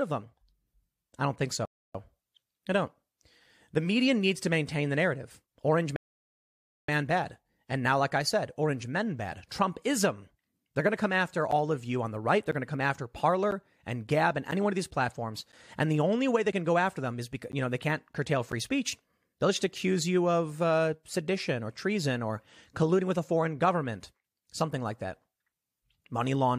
of them. I don't think so. I don't. The media needs to maintain the narrative. Orange man bad. And now, like I said, orange men bad. Trumpism. They're going to come after all of you on the right. They're going to come after Parler and Gab and any one of these platforms. And the only way they can go after them is because, you know, they can't curtail free speech. They'll just accuse you of uh, sedition or treason or colluding with a foreign government, something like that. Money